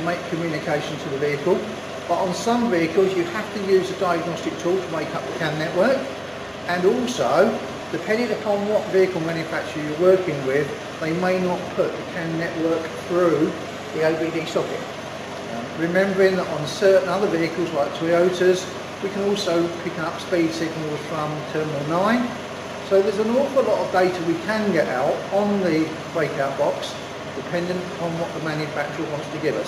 make communication to the vehicle but on some vehicles you have to use a diagnostic tool to make up the CAN network and also depending upon what vehicle manufacturer you're working with, they may not put the CAN network through the OBD socket. Um, remembering that on certain other vehicles like Toyotas, we can also pick up speed signals from Terminal 9. So there's an awful lot of data we can get out on the breakout box, dependent upon what the manufacturer wants to give